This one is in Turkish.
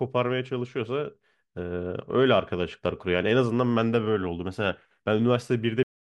koparmaya çalışıyorsa e, öyle arkadaşlıklar kuruyor. Yani en azından bende böyle oldu. Mesela ben üniversite 1'de